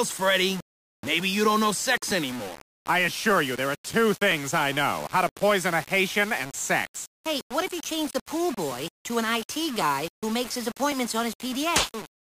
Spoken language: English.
else, Freddy. Maybe you don't know sex anymore. I assure you, there are two things I know. How to poison a Haitian and sex. Hey, what if you change the pool boy to an IT guy who makes his appointments on his PDA? Ooh.